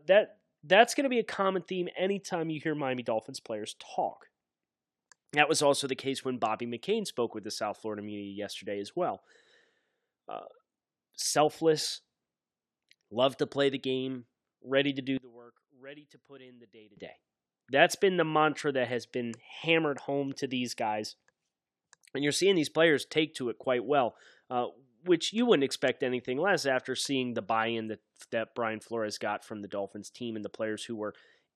that that's going to be a common theme anytime you hear Miami Dolphins players talk. That was also the case when Bobby McCain spoke with the South Florida media yesterday as well. Uh, selfless, love to play the game, ready to do the work, ready to put in the day to day. That's been the mantra that has been hammered home to these guys. And you're seeing these players take to it quite well. Uh, which you wouldn't expect anything less after seeing the buy-in that that Brian Flores got from the Dolphins team and the players who were